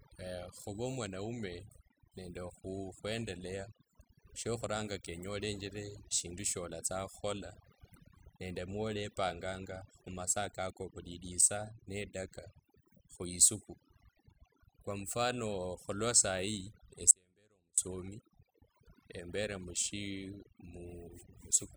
khuva omwanaume nende oku khwendeleya shokhuranga kenye olenjele shindu sholatsanga okhukhola nende mwaolepanganga khu masaa kako vuli yesa na daka khuisuku kw mfano khulwa sayi esie embele mushii muskulu